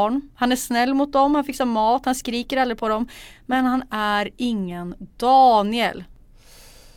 barn. Han är snäll mot dem, han fixar mat, han skriker aldrig på dem. Men han är ingen Daniel.